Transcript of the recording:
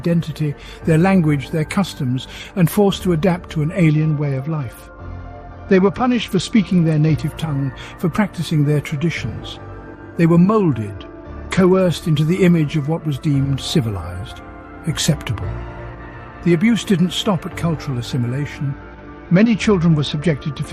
identity, their language, their customs, and forced to adapt to an alien way of life. They were punished for speaking their native tongue, for practicing their traditions. They were moulded, coerced into the image of what was deemed civilized, acceptable. The abuse didn't stop at cultural assimilation. Many children were subjected to